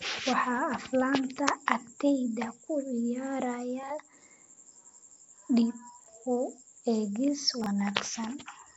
waxa aflaanta agteyda ku ciyaaraya dib u eegis wanaagsan